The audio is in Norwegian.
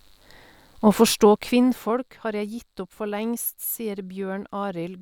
«Å forstå kvinnfolk, har jeg gitt opp for lengst», sier Bjørn Arild